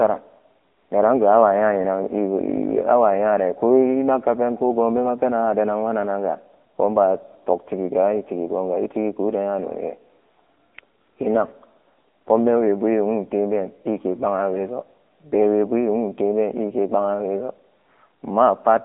saran neranga awa nya inan ewi-awanyare ka enagka penko gobema pena ade nagmanananga boba bogtigiga an epogbigigon ga etigiku denyanoni inak popmemwebu e nwun tenbe eke ba'aweso bewebuenwu tenbe ekeba'aweso mapat.